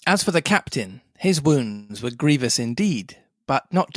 As for the captain, his wounds were grievous indeed, but not